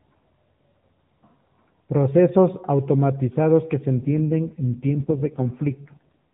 Procesos automatizados que se entienden en tiempos de conflicto.